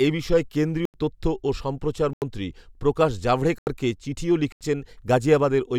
এবিষয়ে কেন্দ্রীয় তথ্য ও সম্প্রচার মন্ত্রী প্রকাশ জাভড়েকরকে চিঠিও লিখেছেন গাজিয়াবাদের ওই